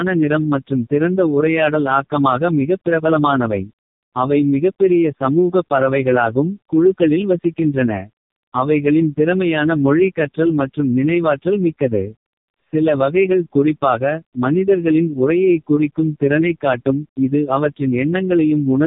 நிறம் மற்றும் திறந்த. உரையாடல் ஆக்கமாக மிகப் பிரபலமானவை. அவை மிகப்பெரிய சமூகப் பறவைகளாகும். குழுக்களில் வசிக்கின்றன அவைகளின் திறமையான. மொழி கற்றல் மற்றும் நினைவாற்றல் மிக்கது. சில வகைகள் குறிப்பாக மனிதர்களின் உரையை. குறிக்கும் திறனைக் காட்டும் இது அவற்றின். எண்ணங்களையும்